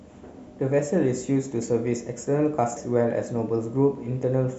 the vessel is use to service external customers as well as Nobles Group internal